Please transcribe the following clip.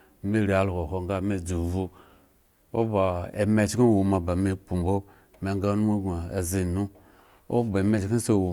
wo sale me dzu hpo owo ba ekyen ewo ma ba me ekpo bo me ga enugno edzi enu wo ba eme kyen sa ewo